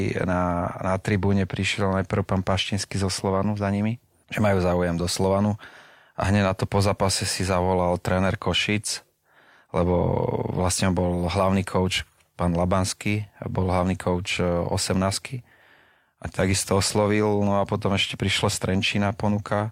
na, na tribúne prišiel najprv pán Paštinský zo Slovanu za nimi, že majú záujem do Slovanu a hneď na to po zápase si zavolal tréner Košic, lebo vlastne bol hlavný coach pán Labanský, bol hlavný coach eh, 18 a takisto oslovil, no a potom ešte prišla Strenčina ponuka,